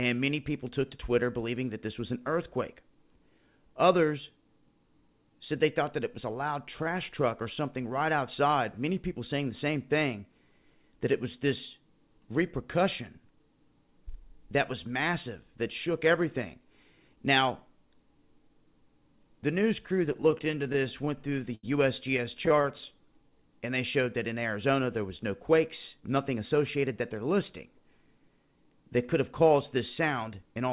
and many people took to Twitter believing that this was an earthquake. Others said they thought that it was a loud trash truck or something right outside. Many people saying the same thing that it was this repercussion that was massive, that shook everything. Now, the news crew that looked into this went through the USGS charts and they showed that in Arizona there was no quakes, nothing associated that they're listing that could have caused this sound and all